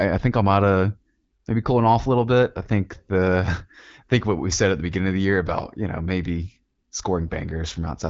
I, I think Almada maybe cooling off a little bit. I think the I think what we said at the beginning of the year about you know maybe scoring bangers from outside